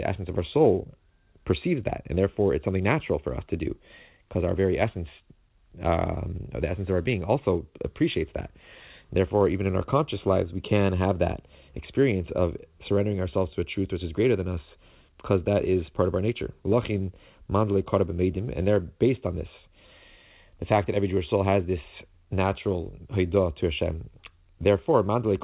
the essence of our soul perceives that, and therefore it's something natural for us to do, because our very essence, um, the essence of our being, also appreciates that. Therefore, even in our conscious lives, we can have that experience of surrendering ourselves to a truth which is greater than us, because that is part of our nature. Ulachim mandale karab and they're based on this. The fact that every Jewish soul has this natural haidah to Hashem Therefore, Mandalay